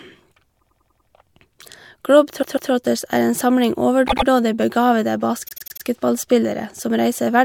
Globetrotters er en samling overdådig begavede basketballspillere som reiser